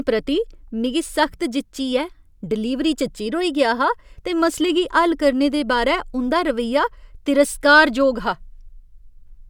प्रति मिगी सख्त जिच्ची ऐ। डलीवरी च चिर होई गेआ हा ते मसले गी हल करने दे बारै उं'दा रवैया तिरस्कारजोग हा।